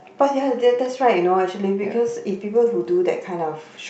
but ya that's that's right you know actually because if people who do that kind of